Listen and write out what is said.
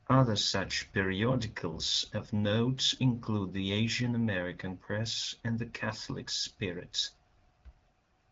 Other such periodicals of note include the "Asian American Press" and "The Catholic Spirit".